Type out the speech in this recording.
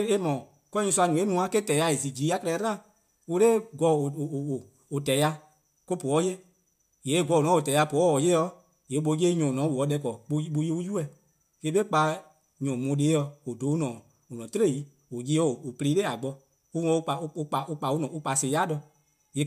eh :mor ka nyorsoa ka nyorsoa no eh no-a eh-: :tehn ya :eh :zi :jii:a klehkpeh 'dlu-dih, on 'da gor. :or :tehn-a ya or-: pobor'-a 'ye, :yee' gor :dao' :or :tehn-a ya :pobor'-a 'ye-a-a', :yee' 'nyi on 'ye nyor+ :on se-a deh 'ble an-a 'yueh, eh-: :korn 'be 'kpa nyor+ :an mu-a deh+-dih :an dhen :an-a' 'tiei' :an ya-ih 'de 'de :an plo-ih-a nor :a bo, on 'worn on 'worn an kpa son+ 'yai 'gabaa, :yee'